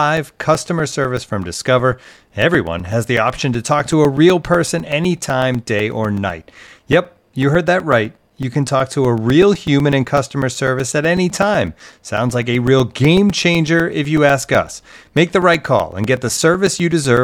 live customer service from Discover, everyone has the option to talk to a real person anytime, day or night. Yep, you heard that right. You can talk to a real human in customer service at any time. Sounds like a real game changer if you ask us. Make the right call and get the service you deserve